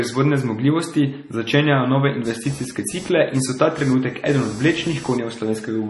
proizvodne zmogljivosti, začenjajo nove investicijske cikle in so ta trenutek eden od vlečnih konjev slovenskega